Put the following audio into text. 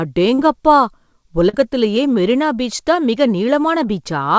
அடேங்கப்பா! உலகத்திலேயே மெரினா பீச் தான் மிக நீளமான பீச்சா!